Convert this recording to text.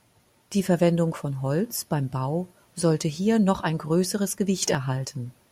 Die Verwendung von Holz beim Bau sollte hier noch ein größeres Gewicht erhalten.